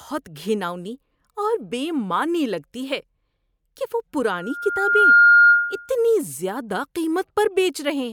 بہت گھناؤنی اور بے معنی لگتی ہے کہ وہ پرانی کتابیں اتنی زیادہ قیمت پر بیچ رہے